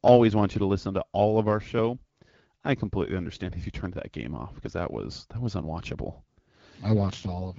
always want you to listen to all of our show I completely understand if you turned that game off because that was that was unwatchable I watched all of